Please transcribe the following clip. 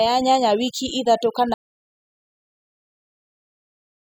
ya nyanya wiki ithatũ kana